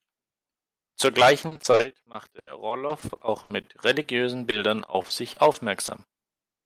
Zur gleichen Zeit machte Roloff auch mit religiösen Bildern auf sich aufmerksam.